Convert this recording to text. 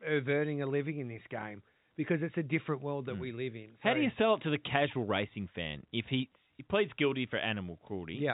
earning a living in this game because it's a different world that mm. we live in. So, How do you sell it to the casual racing fan if he, he pleads guilty for animal cruelty yeah.